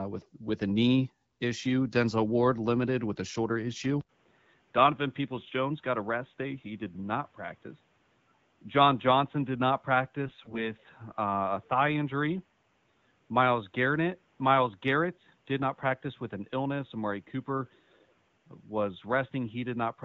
with with a knee issue. Denzel Ward limited with a shorter issue. Donovan Peoples Jones got a rest day. He did not practice. John Johnson did not practice with uh, a thigh injury. Myles Garrett Myles Garrett did not practice with an illness. Amari Cooper was resting. He did not